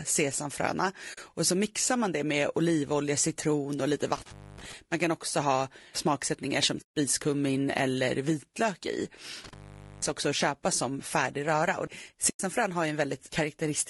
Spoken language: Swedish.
sesamfröna och så mixar man det med olivolja, citron och lite Man kan också ha smaksättningar som spiskummin eller vitlök i. också att köpa som färdig röra och sesamfrön har ju en väldigt karaktäristisk